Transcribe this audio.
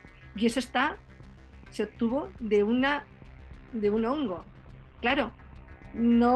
Y eso está se obtuvo de, una, de un hongo. Claro, no